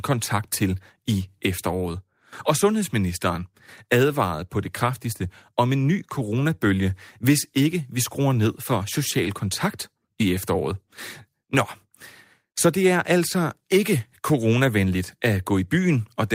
kontakt til i efteråret. Og sundhedsministeren advarede på det kraftigste om en ny coronabølge, hvis ikke vi skruer ned for social kontakt i efteråret. Nå, så det er altså ikke coronavenligt at gå i byen og